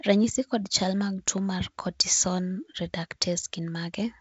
ranyisi kod chal mag tuo mar Cortisone reductase gin mage?